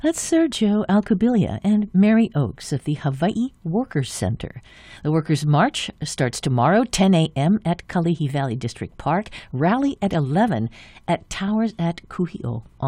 that's Sergio Alcubilla and Mary Oakes of the Hawaii Workers Center. The Workers' March starts tomorrow, 10 a.m. at Kalihi Valley District Park, rally at 11 at Towers at Kuhio